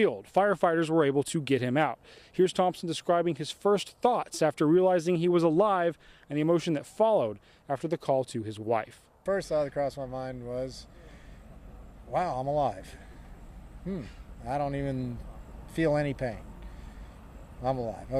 field. Firefighters were able to get him out. Here's Thompson describing his first thoughts after realizing he was alive and the emotion that followed after the call to his wife. First thought that crossed my mind was, wow, I'm alive. Hmm. I don't even feel any pain. I'm alive.